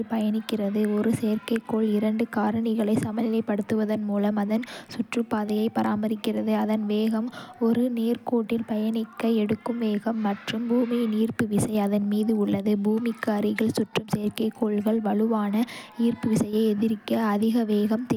பயணிக்கிறது. ஒரு செயற்கைக்கோள் இரண்டு காரணிகளை சமநிலைப்படுத்துவதன் மூலம் அதன் சுற்றுப்பாதையை பராமரிக்கிறது அதன் வேகம் ஒரு நேர் கோட்டில் பயணிக்க எடுக்கும் வேகம் மற்றும் பூமியின் ஈர்ப்பு விசை அதன் மீது உள்ளது. பூமிக்கு அருகில் சுற்றும் செயற்கைக்கோள் வலுவான ஈர்ப்பு விசையை எதிர்க்க அதிக வேகம்